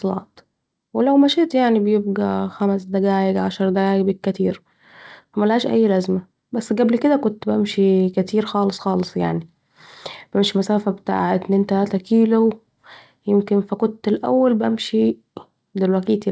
مواصلات ولو مشيت يعني بيبقي خمس دقايق عشر دقايق بالكتير فا ملهاش ااااي لازمه بس قبل كت بمشي كتير يعني خالص خالص بمشي مسافه بتاع اتنين تلاته كيلوا يمكن فا كت الأول بمشي دلوكيتي